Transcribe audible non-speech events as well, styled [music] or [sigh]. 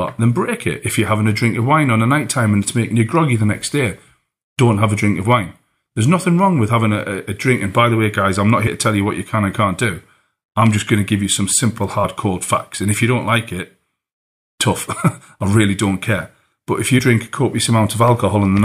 lot, then break it. If you're having a drink of wine on a night time and it's making you groggy the next day, don't have a drink of wine. There's nothing wrong with having a, a drink. And by the way, guys, I'm not to tell you what you can and can't do. I'm just going to give you some simple, hard, cold facts. And if you don't like it, tough. [laughs] I really don't care. But if you drink a copious amount of alcohol in the